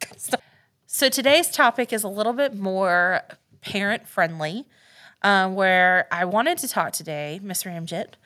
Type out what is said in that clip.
So today's topic is a little bit more parent friendly, um, where I wanted to talk today, Miss Ramjit,